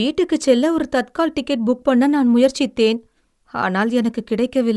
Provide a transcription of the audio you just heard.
வீட்டுக்குச் செல்ல ஒரு Tatkal ticket book பண்ண நான் முயற்சித்தேன். ஆனால் எனக்குக் கிடைக்கவில்லை.